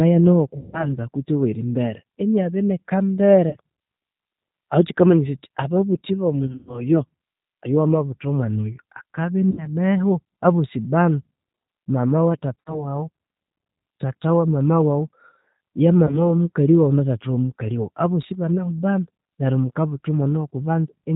yane owokubanza kutse owerimbere, inabya ini kambere, ahu kyikamanyisaya kyithi ababuthi bomundu oyo oyuwamabutha omwana oyu akabya inaneho abosi bani, mama wa thatha wawu, thatha wa mama wawu, yamama wa mukalhi wawu, nathatha wa mukalhi wawu, abosi ibanehu bani. Neryu mukabutha omwana wokubanza